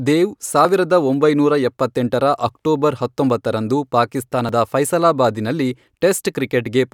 ದೇವ್ ಸಾವಿರದ ಒಂಬೈನೂರ ಎಪ್ಪತ್ತೆಂಟರ ಅಕ್ಟೋಬರ್ ಹತ್ತೊಂಬತ್ತರಂದು ಪಾಕಿಸ್ತಾನದ ಫೈಸಲಾಬಾದಿನಲ್ಲಿ ಟೆಸ್ಟ್ ಕ್ರಿಕೆಟ್ಗೆ